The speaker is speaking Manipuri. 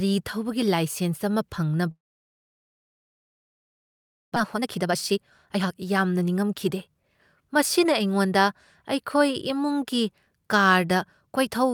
ꯊꯧꯕꯒꯤ ꯂꯥꯏꯁꯦꯟꯁ ꯑꯃ ꯐꯪꯅꯕ ꯍꯣꯠꯅꯈꯤꯗꯕ ꯑꯁꯤ ꯑꯩꯍꯥꯛ ꯌꯥꯝꯅ ꯅꯤꯡꯉꯝꯃꯛꯈꯤꯗꯦ꯫ ꯃꯁꯤꯅ ꯑꯩꯉꯣꯟꯗ ꯑꯩꯈꯣꯏ ꯏꯃꯨꯡꯒꯤ ꯀꯥꯔꯗ ꯀꯣꯏꯊꯧ